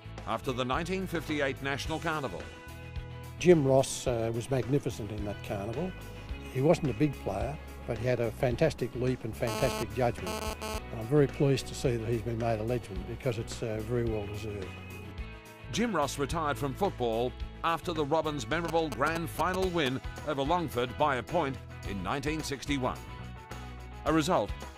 after the 1958 National Carnival. Jim Ross uh, was magnificent in that carnival. He wasn't a big player, but he had a fantastic leap and fantastic judgment. And I'm very pleased to see that he's been made a legend because it's uh, very well deserved. Jim Ross retired from football after the Robins' memorable grand final win over Longford by a point in 1961. A result